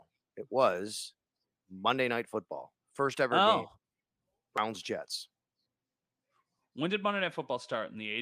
it was Monday Night Football, first ever oh. game. Browns Jets. When did Monday Night Football start? In the